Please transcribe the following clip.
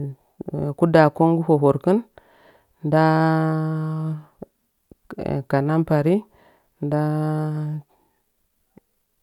kudakung nggɨ hohorken ndaa kanampari ndaa